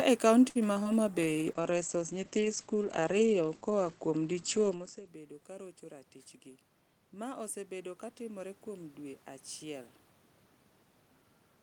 e kaunti ma Homa Bay oreso nyithi skul ario koa kuom dichuo mosebedo karocho ratichgi. Ma osebedo katimore kuom dwe achiel.